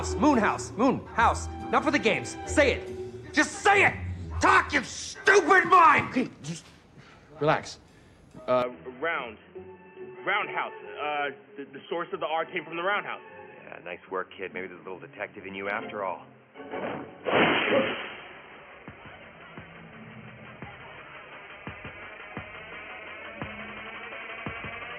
moon house, moon, house. Not for the games. Say it. Just say it! Talk, you stupid mime! Okay, just relax. Uh, round. Roundhouse. Uh, the, the source of the R came from the roundhouse. Yeah, nice work, kid. Maybe there's a little detective in you after all.